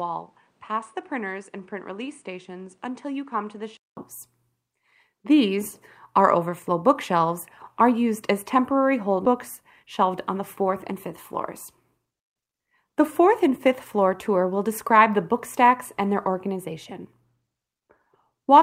wall, past the printers and print release stations until you come to the shelves. These, our overflow bookshelves, are used as temporary holding books shelved on the fourth and fifth floors. The fourth and fifth floor tour will describe the book stacks and their organization. Walk